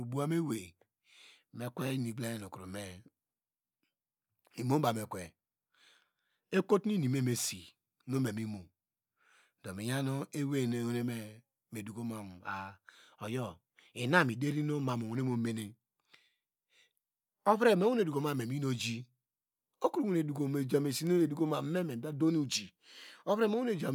obowame wei mekwe inum nu igbloma hine mukrome imuno buw me kwe ekotonu ini memesi nu me minu domiyan ewei nu ewane medokoma mu oyo ina mideronu mamu owe nemumene, ovreme owene doki onamu me oji, okrowa ne jamu esi medoko memita donu ji, ovreme oweni